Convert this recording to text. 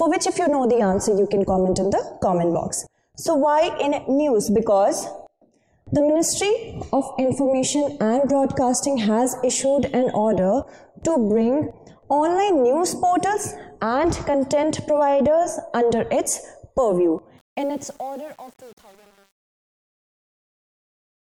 for which if you know the answer, you can comment in the comment box. So why in news? Because the Ministry of Information and Broadcasting has issued an order to bring online news portals and content providers under its purview. In its order of 2018, the Ministry of Information